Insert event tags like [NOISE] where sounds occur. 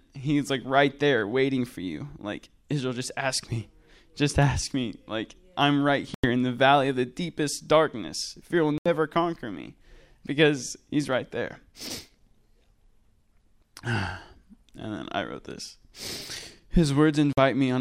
he's like right there waiting for you like israel just ask me just ask me like i'm right here in the valley of the deepest darkness fear will never conquer me because he's right there [SIGHS] and then i wrote this his words invite me on